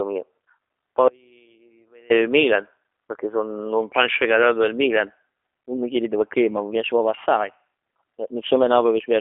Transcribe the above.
mio. vedere il Milan, pecchè sò 'nu fan sfegatato del Milan. Nun m' chierit o' pecchè ma m' piac proprj assaje. 'Nu scem 'e Napoli cà c' piac